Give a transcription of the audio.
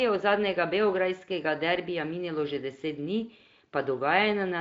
je od zadnjega beograjskega derbija minilo že deset dni, pa dogajanje na